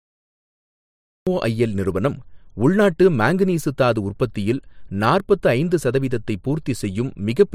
எம்ஒஐஎல் நிறுவனம் உள்நாட்டு மாங்கனீசு தாது உற்பத்தியில் நாற்பத்து ஐந்து சதவீதத்தை பூர்த்தி செய்யும் மிகப்பெரிய